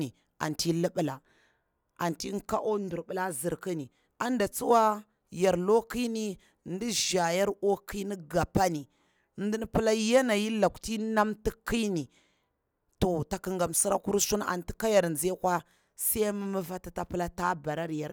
anti libila anti ka akwa durbila nzirki ni, ada tsuwa yar lukwa kini ndi za yarua kwa kini gapani mdin pila yanayin yarda ti namti kiyni to tak gatimsirakur, shur anti kayar tsikwa se mumvatuta pula gapan.